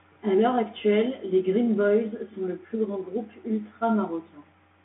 À l'heure actuelle les Green Boys sont le plus grand groupe ultras marocain.